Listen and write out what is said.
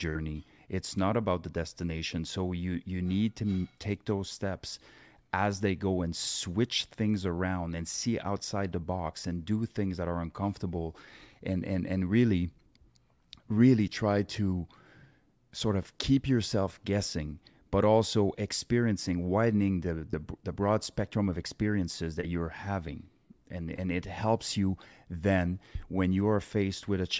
journey it's not about the destination so you you need to take those steps as they go and switch things around and see outside the box and do things that are uncomfortable and and and really really try to sort of keep yourself guessing but also experiencing widening the, the the broad spectrum of experiences that you're having and, and it helps you then when you are faced with a